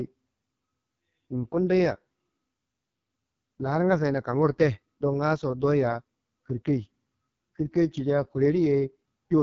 kundoyia laan ngasoyi konguro te, do ngaaso doyia kirikeyi. Kirikeyi culia kulili ye cowuro